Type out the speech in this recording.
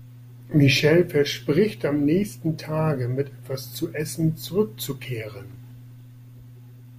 Michele verspricht am nächsten Tage mit etwas zu essen zurückzukehren.